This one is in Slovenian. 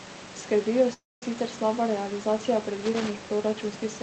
Skrbi jo sicer slaba realizacija predvidenih proračunskih